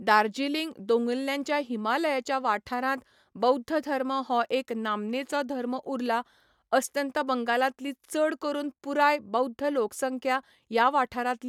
दार्जिलिंग दोंगुल्ल्यांच्या हिमालयाच्या वाठारांत बौध्द धर्म हो एक नामनेचो धर्म उरला, अस्तंत बंगालांतली चड करून पुराय बौध्द लोकसंख्या ह्या वाठारांतली